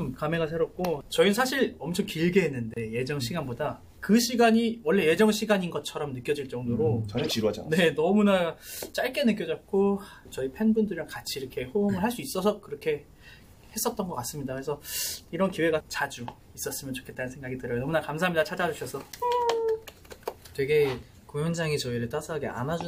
감회가 새롭고 저희는 사실 엄청 길게 했는데 예정 시간보다 그 시간이 원래 예정 시간인 것처럼 느껴질 정도로 음, 전혀 지루하지 않았 네, 너무나 짧게 느껴졌고 저희 팬분들이랑 같이 이렇게 호응을 할 수 있어서 그렇게 했었던 것 같습니다. 그래서 이런 기회가 자주 있었으면 좋겠다는 생각이 들어요. 너무나 감사합니다. 찾아주셔서. 되게 공연장이 저희를 따스하게 안아주는